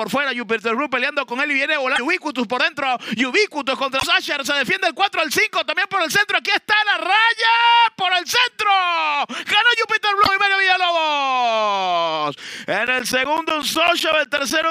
por fuera Jupiter Blues peleando con él y viene volando Ubiquitous por dentro. Ubiquitous contra Asher. Se defiende el 4 al 5 también por el centro. Aquí está la raya por el centro. Ganó Jupiter Blue Imerio Villalobos. En el segundo, un socio El tercero,